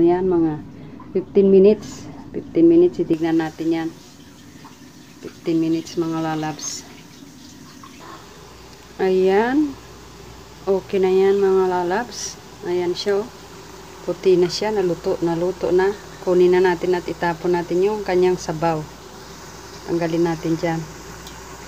yan mga 15 minutes 15 minutes titignan natin yan 15 minutes mga lalabs ayan okay na yan mga lalabs ayan siya oh. puti na siya naluto naluto na kunin na natin at itapon natin yung kanyang sabaw tanggalin natin dyan